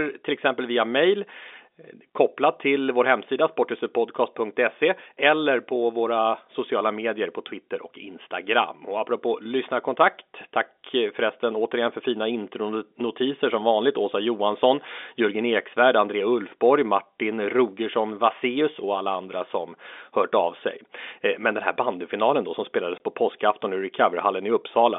er till exempel via mail kopplat till vår hemsida sporthusetpodcast.se eller på våra sociala medier på Twitter och Instagram. Och apropå lyssnarkontakt, tack förresten återigen för fina intronotiser som vanligt Åsa Johansson, Jörgen Eksvärd, André Ulfborg, Martin Rogersson Vaseus och alla andra som hört av sig. Eh, men den här bandyfinalen då som spelades på påskafton i Recoverhallen i Uppsala